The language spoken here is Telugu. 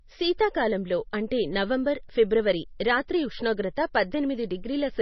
శీతాకాలంలో అంటే నవంబర్, ఫిబ్రవరి రాత్రి ఉష్ణోగ్రత పద్దెనిమిది డిగ్రీల